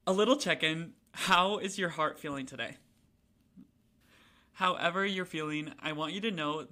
A little check in how is your heart feeling today? However, you're feeling, I want you to know